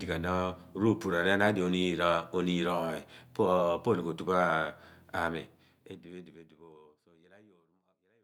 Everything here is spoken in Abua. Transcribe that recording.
odighan ruupuruan i/dipho oniim roony pa'ologhogupho ami. Igaal a yoor amoogh